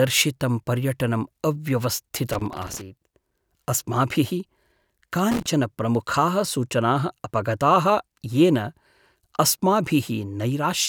पर्यटनम् अव्यवस्थितम् आसीत्, अस्माभिः कानिचन प्रमुखाः सूचनाः अपगताः येन अस्माभिः नैराश्यम्